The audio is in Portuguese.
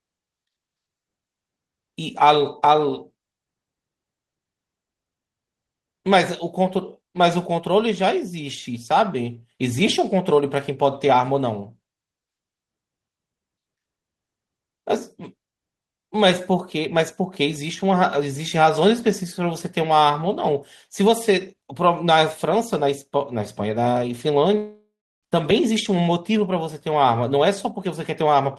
E a, Mas o contro... Mas o controle já existe, sabe? Existe um controle para quem pode ter arma ou não. Mas, mas por quê? Mas porque existe uma... ra- existe razões específicas para você ter uma arma ou não. Se você pro- na França, na, Espa- na Espanha, na Finlândia, também existe um motivo para você ter uma arma. Não é só porque você quer ter uma arma para